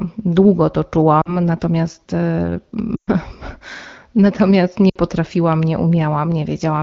długo to czułam, natomiast y, natomiast nie potrafiłam, nie umiałam, nie wiedziałam